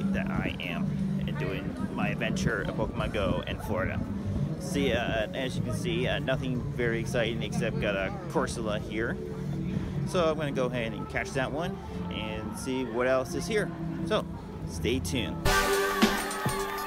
that I am doing my adventure of Pokemon Go in Florida. See, so, uh, as you can see, uh, nothing very exciting except got a Corsola here. So I'm going to go ahead and catch that one and see what else is here. So stay tuned.